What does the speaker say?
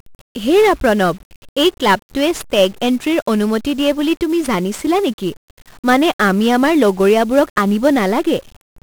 হেৰা প্ৰণৱ, এই ক্লাবটোৱে ষ্টেগ এণ্ট্ৰিৰ অনুমতি দিয়ে বুলি তুমি জানিছিলা নেকি? মানে আমি আমাৰ লগৰীয়াবোৰক আনিব নালাগে!